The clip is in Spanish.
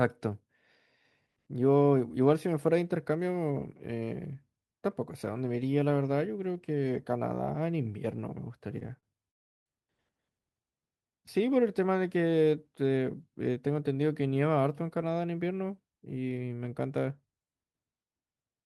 Exacto. Yo, igual si me fuera de intercambio, eh, tampoco sé a dónde me iría, la verdad. Yo creo que Canadá en invierno me gustaría. Sí, por el tema de que te- eh, tengo entendido que nieva harto en Canadá en invierno y me encanta.